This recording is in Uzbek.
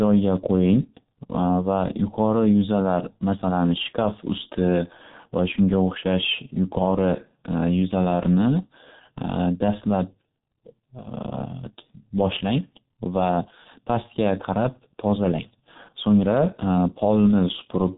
joyiga qo'ying va yuqori yuzalar masalan shkaf usti va shunga o'xshash yuqori yuzalarni dastlab boshlang va pastga qarab tozalang so'ngra polni supirib